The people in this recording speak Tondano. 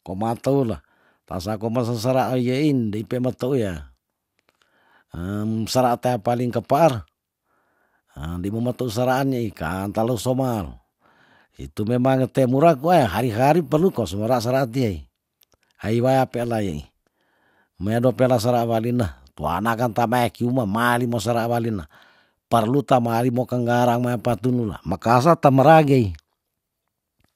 Koma teula tasa koma sera iyein ndei pe ma teu y sera tea palingkep kepaar he ndei mome teu sera nei kaan talo somer itu memang te mura kwa e hari hari perlu ko sumera sera tie hai waya pelayi meado pela sera walina tuana kan ta maye ki umah maalimo sera walina perlu ta maarimo keng garang mea pe pa tunula mekasa teme ragey